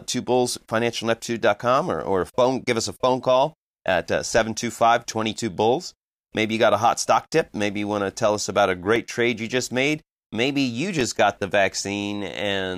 at twobullsfinancialineptitude.com or, or phone, give us a phone call at uh, 725 22 Bulls. Maybe you got a hot stock tip. Maybe you want to tell us about a great trade you just made. Maybe you just got the vaccine and